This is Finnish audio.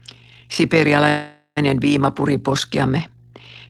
Siperialainen viima puri poskiamme.